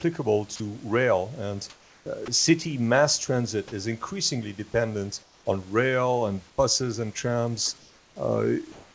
applicable to rail and uh, city mass transit is increasingly dependent on rail and buses and trams. Uh,